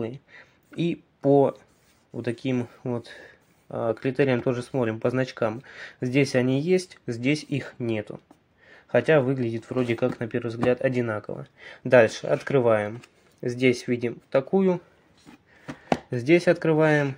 И по вот таким вот а, критериям тоже смотрим, по значкам. Здесь они есть, здесь их нету. Хотя выглядит вроде как на первый взгляд одинаково. Дальше открываем. Здесь видим такую. Здесь открываем.